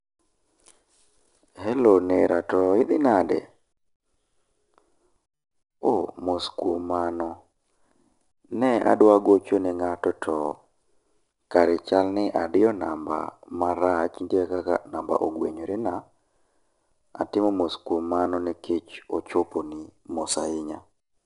Helo Nera, to idhi nade ? Oh, mos kuom mano. Ne adwa gocho ne ng'ato to kare chalni adiyo namba marach, nitie kaka namba ogwenyorena. Atimo mos kuom mano nikech ochoponi. Mos ahinya.